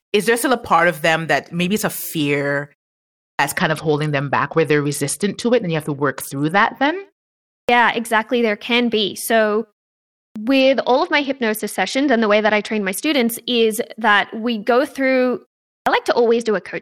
is there still a part of them that maybe it's a fear that's kind of holding them back where they're resistant to it and you have to work through that then? Yeah, exactly. There can be. So, with all of my hypnosis sessions and the way that I train my students, is that we go through I like to always do a coaching